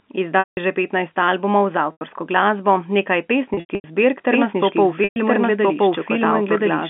Izdal je že petnajst albumov z avtorsko glasbo, nekaj pesniških zbirk ter nastopal v filmu in gledališču kot avtor glasbe